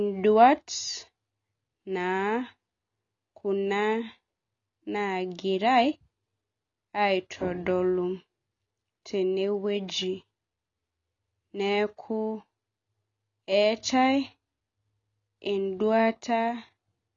induat naa kuna nagirai aitodolu tenewueji neaku eetae enduata